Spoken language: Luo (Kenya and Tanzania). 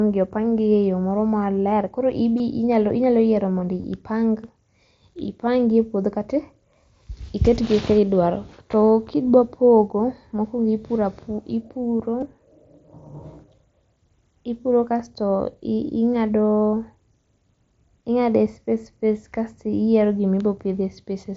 opang gi eyo moro maler koro ibi inyalo yiere mondo ipang ipangi e puotho kati eketgi kika idwaro to kidwa pogo mokuongo ipuro apuro kasto ing'ado inga'do e space space kasti iyiero gima ibiro pitho e spaces